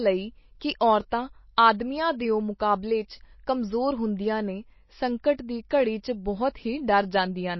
ਲਈ ਕੀ ਔਰਤਾਂ ਆਦਮੀਆਂ ਦਿਓ ਮੁਕਾਬਲੇ ਚ ਕਮਜ਼ੋਰ ਹੁੰਦੀਆਂ ਨੇ, ਸੰਕਟ ਦੀ ਘੜੀ ਚ ਬਹੁਤ ਹੀ ਡਰ ਜਾਂਦੀਆਂ